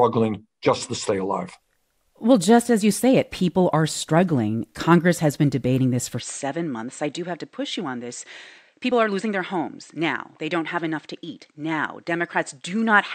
struggling just to stay alive. Well, just as you say it, people are struggling. Congress has been debating this for seven months. I do have to push you on this. People are losing their homes now. They don't have enough to eat now. Democrats do not